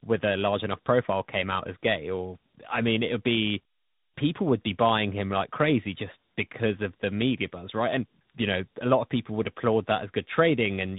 with a large enough profile came out as gay or i mean it would be people would be buying him like crazy just because of the media buzz right and you know a lot of people would applaud that as good trading and